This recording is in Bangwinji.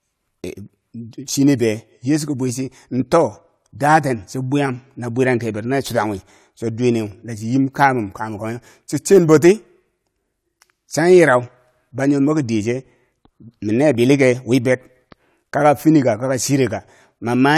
chini be yeechu ki bwichi in to. o daten chobwayam na bwiran ker bwiran kerbero na chutanwi. Cho duweneu lachiyim kabum kwaamako cho chenboti chanyirau ban nyombo ki diye che mine bilike wibeth kaka finika kaka. a chireka manma